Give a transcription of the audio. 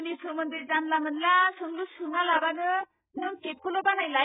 सोमोन्दै जानला मोनला सोंलु सोङालाबानो नों केकखौल' बानायलाय!